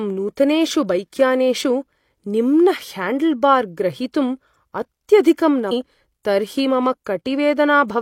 नूतनेषु बैक्यानेषु निम्नह्याण्डल्बार् ग्रहीतुम् अत्यधिकं तर्हि मम कटीवेदना